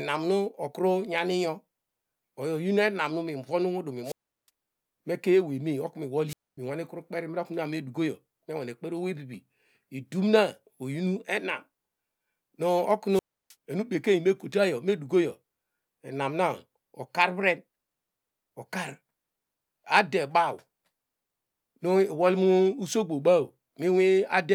enawu okru nyani oyo yin enamy mivon inwudu mimom mekenewine okum minolyn me nwenkpanoweriri oknu mena abome dukoys me nwane kperiowey vivi idim na oyi enam mokru enubekeni me kotayo medukoyo enanna okarvren okar adebaw nuiwol nu usogbobaw nu